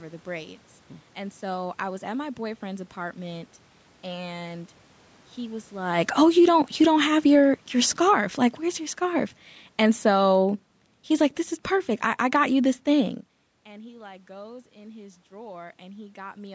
the braids. Mm. And so I was at my boyfriend's apartment and he was like, "Oh, you don't you don't have your your scarf. Like, where's your scarf?" And so he's like, "This is perfect. I, I got you this thing." And he like goes in his drawer and he got me